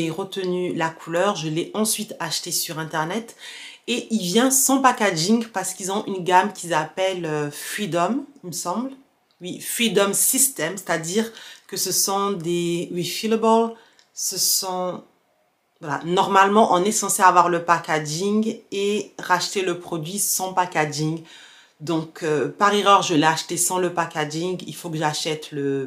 retenu la couleur, je l'ai ensuite acheté sur internet et il vient sans packaging parce qu'ils ont une gamme qu'ils appellent euh, Freedom, il me semble. Oui, Freedom System, c'est-à-dire que ce sont des refillables, ce sont normalement, on est censé avoir le packaging et racheter le produit sans packaging. Donc, euh, par erreur, je l'ai acheté sans le packaging. Il faut que j'achète le,